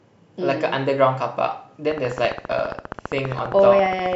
like a underground car park then there's like a thing on top